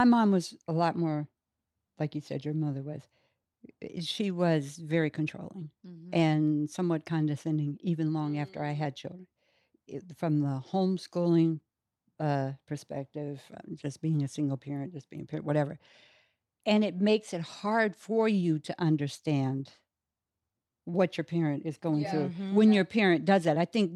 mom was a lot more, like you said, your mother was, eh, she was very controlling mm-hmm. and somewhat condescending, even long mm-hmm. after mm. I had children. It, from the homeschooling uh, perspective, just being a single parent, just being a parent, whatever and it makes it hard for you to understand what your parent is going yeah, through mm-hmm, when yeah. your parent does that. I think